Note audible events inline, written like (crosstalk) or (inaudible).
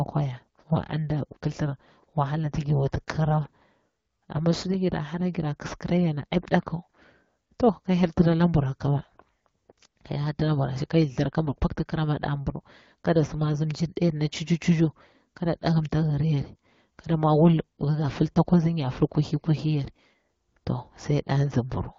kwaya banda kithir wahala ti gir wuti kirawa, amma suti gira hara gira kisvira yana ai mdaku, to ka hyel tira labur a kima, (hesitation) ka hyel herta labur ashir, ka hyel tharra ka bur pokti kira madan buru kada si mwa tsi mjir do yur na tchi tchi kada mwa wul ngi ke fil taku taku yare a nyafur kuthli kuthli yari, to sai dazi buru